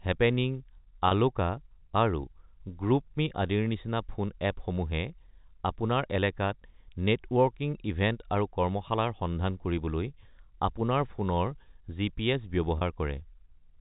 Happening, আলোকা, আৰু GroupMe আদিৰ নিচিনা ফোন এপসমূহে আপোনাৰ এলেকাত নেটৱাৰ্কিং ইভেন্ট আৰু কৰ্মশালাৰ সন্ধান কৰিবলৈ আপোনাৰ ফোনৰ জি.পি.এছ. ব্যৱহাৰ কৰে।